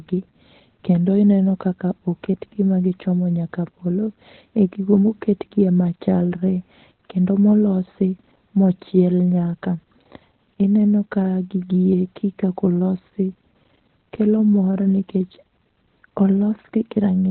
gi kendo ineno kaka oketgi ma gichomo nyaka polo e gigo moketgie machalre kendo molosi mochiel nyaka. Ineno ka gigi eki kakolosi kelo mor nikech olosgi gi rang'iny